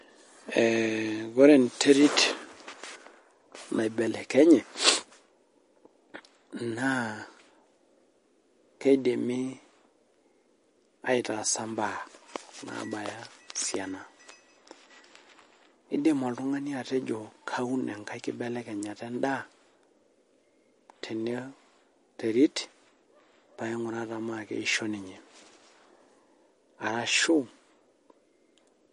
Ee kore enterit naibelekenye naa keidimi aitaasa imbaa naabaya esiana. Iidim olltung'ani atejo kaun enkae kibelekenyata endaa tene terit paing'uraa tenaake eisho ninye, arashu